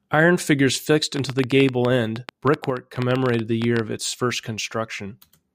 Iron figures fixed into the gable-end brickwork commemorated the year of its first construction.